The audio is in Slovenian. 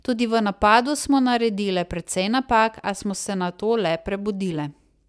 Tudi v napadu smo naredile precej napak, a smo se nato le prebudile.